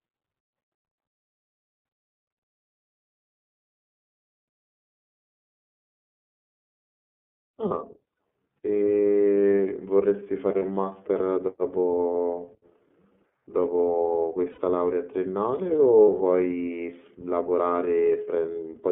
Ah, e vorresti fare un master dopo, dopo questa laurea triennale o vuoi f- lavorare, prendere un po'